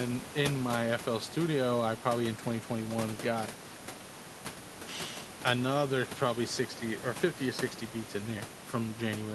then in my FL Studio, I probably in 2021 got another probably 60 or 50 or 60 beats in there from January